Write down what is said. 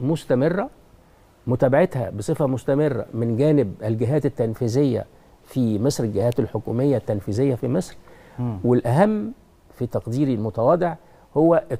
مستمرة متابعتها بصفة مستمرة من جانب الجهات التنفيذية في مصر الجهات الحكومية التنفيذية في مصر م. والأهم في تقديري المتواضع هو